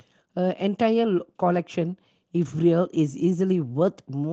her entire collection if real is easily worth more